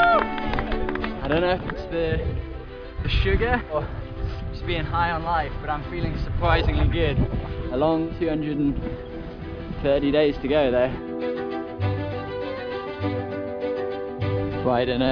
I don't know if it's the, the sugar or just being high on life, but I'm feeling surprisingly good. A long 230 days to go there. bright and